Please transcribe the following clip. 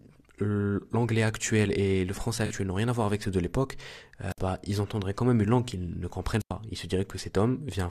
euh, l'anglais actuel et le français actuel n'ont rien à voir avec ceux de l'époque, euh, bah, ils entendraient quand même une langue qu'ils ne comprennent pas. Ils se diraient que cet homme vient